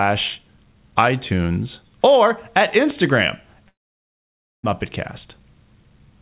slash iTunes, or at Instagram, MuppetCast.